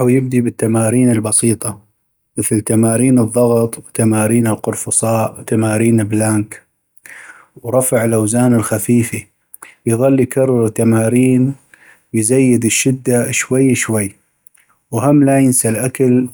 يبدي بالتمارين البسيطه مثل تمارين الضغط وتمارين القرفصاء وتمارين البلانك ورفع الاوزان الخفيفي و يظل يكرر التمارين ويزيد الشده شوي شوي وهم لا ينسى الاكل